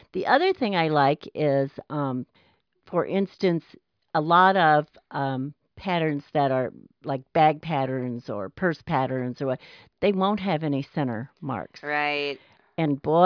The other thing I like is um, for instance, a lot of um, patterns that are like bag patterns or purse patterns or what, they won't have any center marks. Right. And